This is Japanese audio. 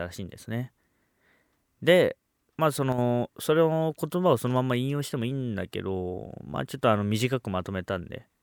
らしいんですねでまあそのそれの言葉をそのまま引用してもいいんだけどまあちょっとあの短くまとめたんで